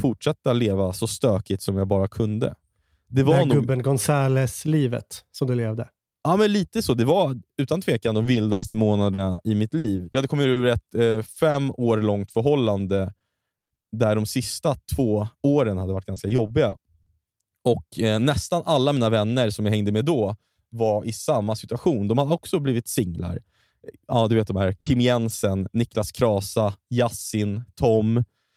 fortsätta leva så stökigt som jag bara kunde. Det var det här nog... gubben Gonzales-livet som du levde. Ja, men lite så. Det var utan tvekan de vildaste månaderna i mitt liv. Jag hade kommit ur ett eh, fem år långt förhållande där de sista två åren hade varit ganska jobbiga. Och eh, Nästan alla mina vänner som jag hängde med då var i samma situation. De hade också blivit singlar. Ja, du vet de här Kim Jensen, Niklas Krasa, Jassin, Tom.